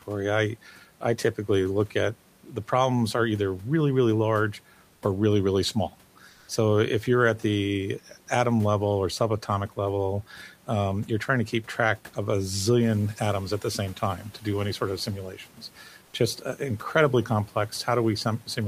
Tori, I I typically look at the problems are either really really large or really really small. So if you're at the atom level or subatomic level, um, you're trying to keep track of a zillion atoms at the same time to do any sort of simulations. Just uh, incredibly complex. How do we sim- simulate